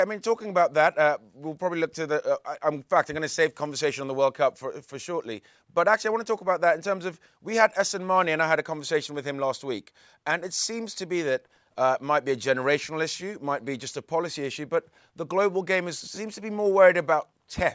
I mean, talking about that, uh, we'll probably look to the. Uh, I, in fact, I'm going to save conversation on the World Cup for, for shortly. But actually, I want to talk about that in terms of we had Ehsan Mani, and I had a conversation with him last week, and it seems to be that uh, might be a generational issue, might be just a policy issue, but the global game is, seems to be more worried about